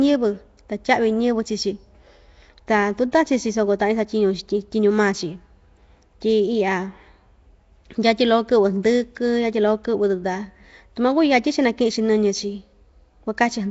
ñiyɨvɨ ta tyaꞌvi ñiyɨvɨ chii‑chi ta tu tachi‑chi soko taꞌan‑chi satyiñu‑chi tyi tyiñu maa‑chi tyi iꞌya yatyi loko kɨꞌvɨ ndɨkɨ yatyi loko kɨꞌvɨ‑tɨ ta tu makuu yatyi‑chi nakiꞌin‑chi niñɨ‑chi kuakachi